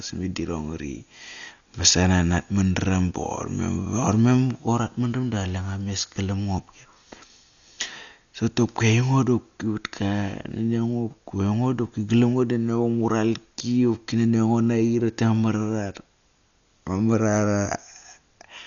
meda irong ngari masana nat madaram. Qoir at madaram da qalenga mes galam ngo. Sopt dopki aingo dopki vat qua, naniango, naniango va ngo va nguralki, qopki naniango naqi rote ama marara ma marara